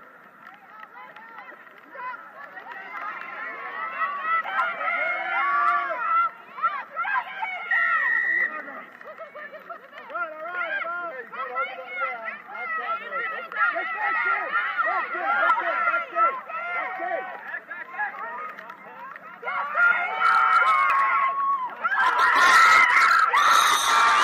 Hey!